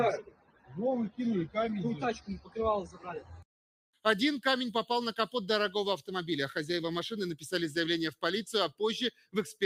Вон кинули камень. Ну, тачку покрывало забрали. Один камень попал на капот дорогого автомобиля. Хозяева машины написали заявление в полицию, а позже в экспертную